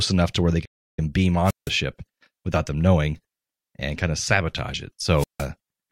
enough to where they can beam onto ship without them knowing, and kind of sabotage it. So,